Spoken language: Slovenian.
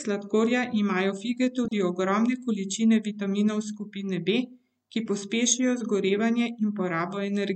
sladkorja imajo fige tudi ogromne količine vitaminov skupine B, ki pospešijo zgorevanje in porabo